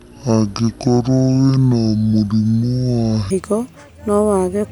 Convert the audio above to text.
Angĩkorwo wĩna mũrimũ wa higo, no wage